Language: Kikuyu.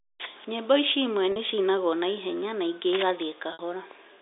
nyĩmbo ici imwe nĩcinagwo na ihenya na ingĩ igathiĩ kahora